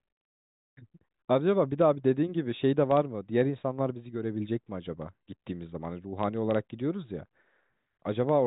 Abi Acaba bir de abi dediğin gibi şey de var mı? Diğer insanlar bizi görebilecek mi acaba gittiğimiz zaman? Hani ruhani olarak gidiyoruz ya. Acaba